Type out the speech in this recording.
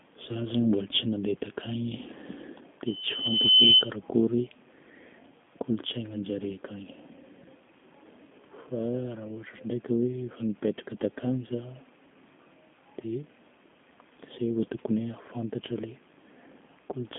Za zagny mbola tsy nandeha takagny dia tsy fantako hoe karakory kolontsainan-jare akagny. Fa raha ohatra ndray efa nipetraka takagny za dia zay vô tokony hoe fantatra ilay kolontsaina